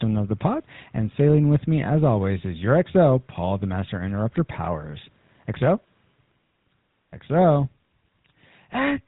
of the pod, and sailing with me, as always, is your XO, Paul the Master Interrupter Powers. XO? XO? XO!